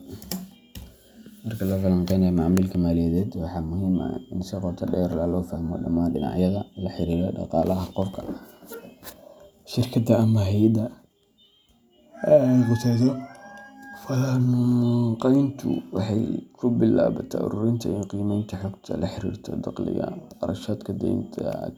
macaamilka maaliyadeed, waxaa muhiim ah in si qoto dheer loo fahmo dhammaan dhinacyada la xiriira dhaqaalaha qofka, shirkadda, ama hay’adda ay khusayso. Falanqayntu waxay ku bilaabataa ururinta iyo qiimeynta xogta la xiriirta dakhliga, kharashaadka, deynta,